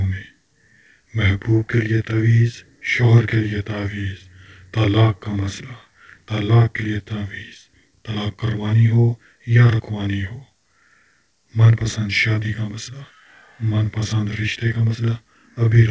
میں محبوب کے لیے تعویذ شوہر کے لیے تعویذ طلاق کا مسئلہ طلاق کے لیے تعویذ طلاق کروانی ہو یا رکھوانی ہو من پسند شادی کا مسئلہ من پسند رشتے کا مسئلہ ابھی